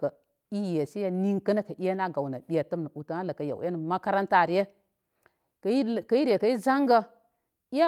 kə i yesi yen minkə nəkə e nə a gaw nə utəm a ləkə yaw enu makantare katunr l re kə i zangə. E